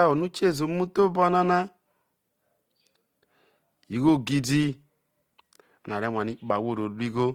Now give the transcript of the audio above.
ono ukieze evao umuthoboha na igho ugidi who a re wane kpe ahwo ro re igho